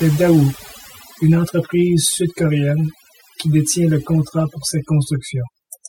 Daewoo, une entreprise sud-coréenne, qui détient le contrat pour ces constructions.